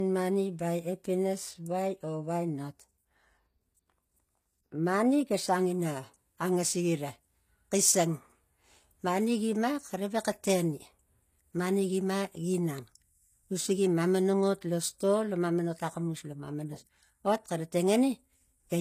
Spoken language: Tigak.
mani ga gang ina angasigira xisang mani gima xara vexa tangi mani gi nang usigi mamana ot lo sto lo mamana ngot lo mamana ngot xara tengi ga